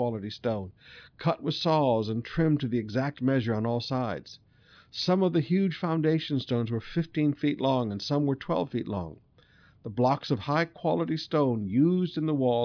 quality stone, cut with saws and trimmed to the exact measure on all sides. Some of the huge foundation stones were 15 feet long and some were 12 feet long. The blocks of high quality stone used in the walls